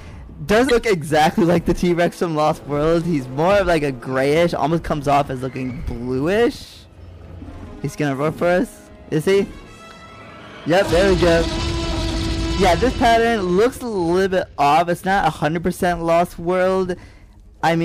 doesn't look exactly like the T-Rex from Lost World. He's more of like a grayish, almost comes off as looking bluish. He's gonna roar for us. Is he? Yep, there we go. Yeah, this pattern looks a little bit off. It's not 100% Lost World. I